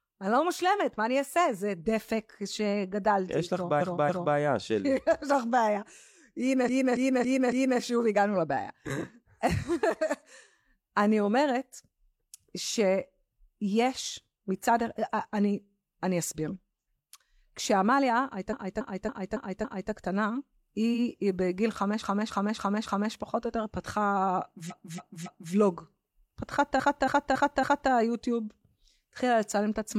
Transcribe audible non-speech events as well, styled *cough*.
אני לא מושלמת, מה אני אעשה? זה דפק שגדלתי איתו. יש לך בעיה, *laughs* שלי. יש לך בעיה. הנה, שוב הגענו לבעיה. *laughs* אני אומרת שיש מצד... אה, אני, אני אסביר. כשעמליה הייתה קטנה, היא, היא בגיל חמש פחות או יותר פתחה ולוג פתחה את היוטיוב, התחילה לצלם את עצמה